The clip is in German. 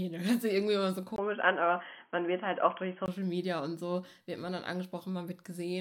Hört sich irgendwie immer so komisch an, aber man wird halt auch durch Social Media und so, wird man dann angesprochen, man wird gesehen